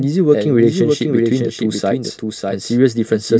an easy working relationship between the two sides and serious